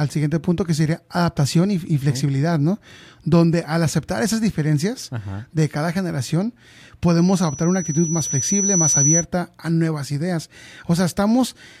siguiente punto que sería adaptación y, flexibilidad, ¿no? Donde al aceptar esas diferencias de cada generación, podemos adoptar una actitud más flexible, más abierta a nuevas ideas. O sea, estamos